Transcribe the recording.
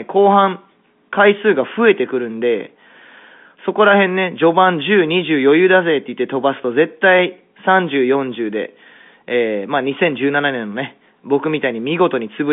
後半回数が増えてくるんで、そこら辺ね、序盤10、20余裕だぜって言って飛ばすと絶対30、40で、えー、まあ2017年のね、僕みたいに見事に潰